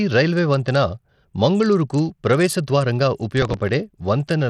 railway వంతెన మంగళూరుకు ప్రవేశ ద్వారంగా ఉపయోగపడే వంతెనలలో